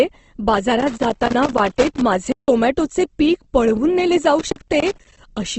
बाजारात जाताना वाटेत माझे टोमॅटोचे पिक पळवून नेले जाऊ शकते अशी